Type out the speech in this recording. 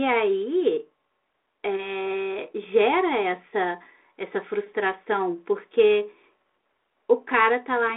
aí é, gera essa, essa frustração, porque o cara tá lá e